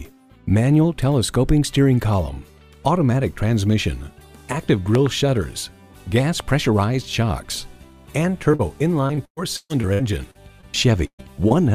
manual telescoping steering column, automatic transmission, active grille shutters, gas pressurized shocks, and turbo inline four-cylinder engine. Chevy, 100